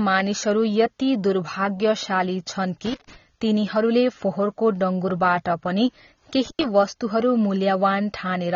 मानिसहरू यति दुर्भाग्यशाली छन् तिनीहरूले फोहोरको डङ्गुरबाट पनि केही वस्तुहरू मूल्यवान् ठानेर